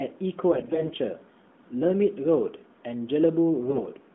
At Eco Adventure Lermit Road and Jelebu Road